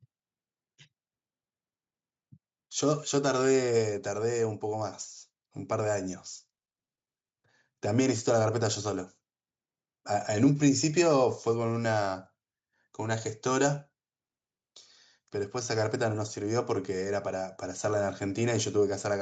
Yo, yo tardé, tardé un poco más. Un par de años. También hice toda la carpeta yo solo. A- en un principio fue con una, con una gestora, pero después esa carpeta no nos sirvió porque era para, para hacerla en Argentina y yo tuve que hacer la